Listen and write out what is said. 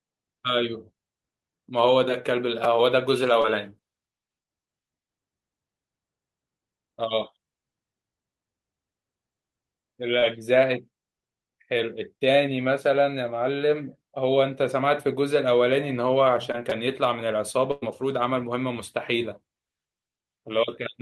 ايوه ما هو ده الكلب ال- هو ده الجزء الاولاني اه الاجزاء حلو التاني مثلا يا معلم هو انت سمعت في الجزء الاولاني ان هو عشان كان يطلع من العصابه المفروض عمل مهمه مستحيله اللي هو كان